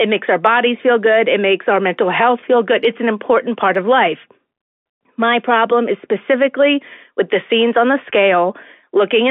It makes our bodies feel good, it makes our mental health feel good. It's an important part of life. My problem is specifically with the scenes on the scale looking in